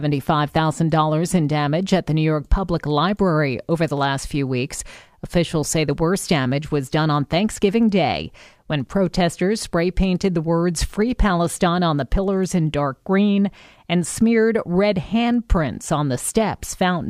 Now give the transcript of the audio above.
$75,000 in damage at the New York Public Library over the last few weeks. Officials say the worst damage was done on Thanksgiving Day when protesters spray painted the words Free Palestine on the pillars in dark green and smeared red handprints on the steps, fountain,